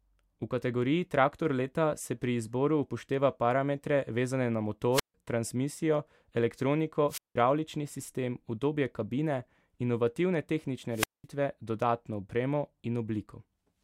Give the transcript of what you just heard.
V kategoriji traktor leta se pri izboru upošteva parametre, vezane na motor, transmisijo, elektroniko, hidravlični sistem, udobje kabine, inovativne tehnične rešitve, dodatno opremo in obliko.